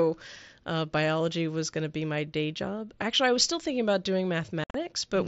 uh, biology was going to be my day job. Actually, I was still thinking about doing mathematics, but mm-hmm.